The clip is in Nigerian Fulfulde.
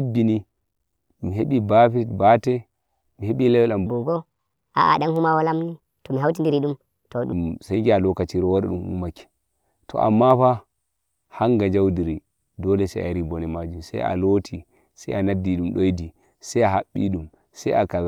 lebbi ni mi hebi bale mi hebi leyol am buhu go'o dum humawo am to mi hauti ndiri dum sai gi'a lokacire wore dum ummake to amma fa njaudiri hanga dole sai a yari bone maji sai a loti sai a nassi dum doidi sai a habbi dum sai a kaza